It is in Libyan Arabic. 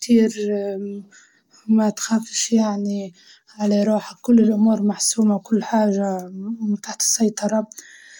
كتير ما تخافش يعني على روحك كل الأمور محسومة وكل حاجة م- تحت السيطرة،